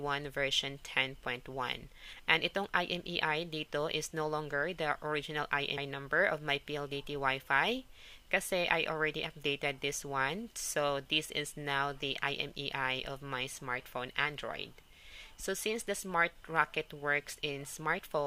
version 10.1. And itong IMEI dito is no longer the original IMEI number of my PLDT Wi-Fi kasi I already updated this one. So this is now the IMEI of my smartphone Android. So since the Smart Rocket works in smartphones,